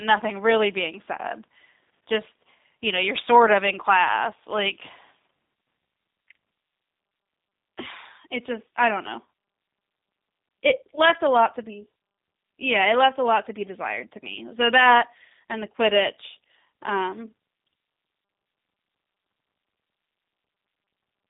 nothing really being said. Just, you know, you're sort of in class. Like it just, I don't know. It left a lot to be, yeah, it left a lot to be desired to me. So that and the Quidditch. Um,